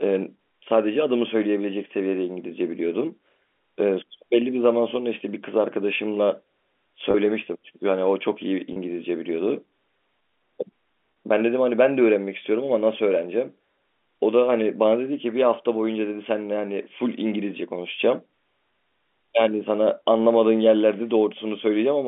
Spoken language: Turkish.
e, sadece adımı söyleyebilecek seviyede İngilizce biliyordum. Ee, belli bir zaman sonra işte bir kız arkadaşımla söylemiştim. Çünkü hani o çok iyi İngilizce biliyordu. Ben dedim hani ben de öğrenmek istiyorum ama nasıl öğreneceğim? O da hani bana dedi ki bir hafta boyunca dedi seninle hani full İngilizce konuşacağım. Yani sana anlamadığın yerlerde doğrusunu söyleyeceğim